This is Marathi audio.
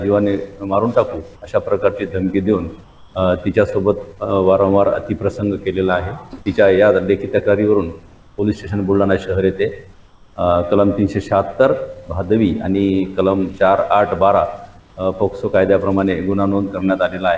जीवाने मारून टाकू अशा प्रकारची धमकी देऊन तिच्यासोबत वारंवार अतिप्रसंग केलेला आहे तिच्या या लेखी तक्रारीवरून पोलीस स्टेशन बुलढाणा शहर येथे कलम तीनशे शहात्तर भादवी आणि कलम चार आठ बारा पोक्सो कायद्याप्रमाणे गुन्हा नोंद करण्यात आलेला